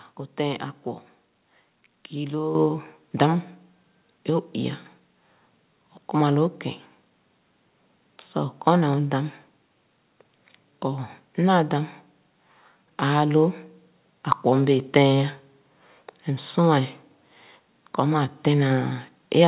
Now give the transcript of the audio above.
ō tɛɛn akwo kii loo dam ō i-a, ō kumaloo kēn sah ō kɔ neh ō dam kɔ nnaa dam, alōō akwɔ